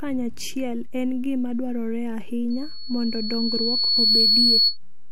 kanyachiel en gima dwarore ahinya mondo dongruok obedie.